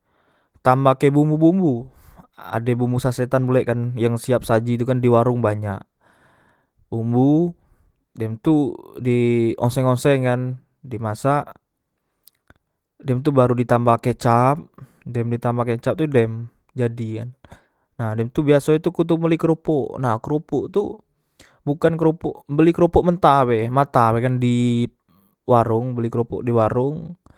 tambahke bumbu bumbu a ade bumbu sasetan pulek tu kan yang siap saji di warong banyak bumbu dem tu e di oseng oseng kan di masak dem tu baru ditamba kecap dem ditambah kecap tu dem jadi kan nah dem tu biasoe ku tu ku beli kropok nah kropok tu bukan kropok beli kropok mentah be mata be di warong beli kropok di warong